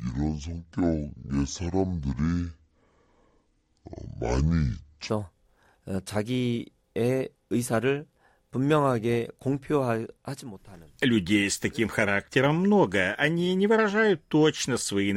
이런 성격의 사람들이 많이 있죠. 자기의 의사를 Людей с таким характером много. Они не выражают точно свои